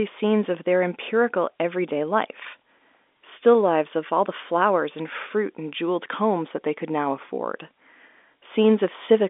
scenes of their empirical everyday life still lives of all the flowers and fruit and jeweled combs that they could now afford. Scenes of civic